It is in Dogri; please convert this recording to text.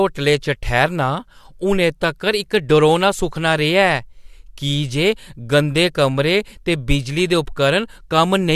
होटलै च ठैह्‌रना हुनै तक्कर इक डरौना सुखना रेहा ऐ की जे गंदे कमरे ते बिजली दे उपकरण कम्म